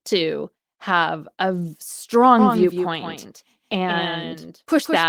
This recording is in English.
to have a strong viewpoint and push that and